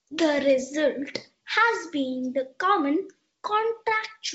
The result has been the common contractual